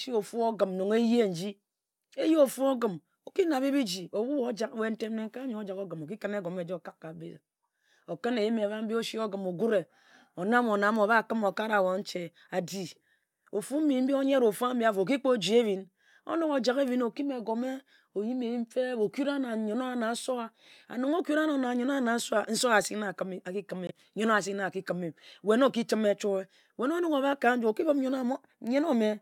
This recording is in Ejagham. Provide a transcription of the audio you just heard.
ofu ogim. Nong ehye nji ehye ofu ogim. Oki na-be biji o-bu we ntem nenkae yor ojak ogim, o-ki kǝn egume eja okak ka basin oji gure. O-nam, mbi namm, oba kim okare abon-che na nanne ama ma-tat, a-di. Ofu mbi oyere ofu ambi oki ji, ehbin, onok ojak ehbin, okim egume, oyim eyim feeb, okura na nse owa na nyen owah nong okura-ano na nyen-owa na nse-owa, nse-owa asik na a ki kim eyim nyen-owa asik na aki kim eyim. We na oki chim e echoi. We na onok obhak ka nju oki be-b se, nyen-ome,